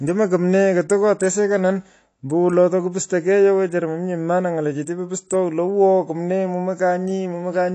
ndomk kumnee koto kyotesekanan ombowolo tokupusto kei nyo wechara mominye maana ng’alechete po pustogh. lo awoo kumnee momakanye momakanye.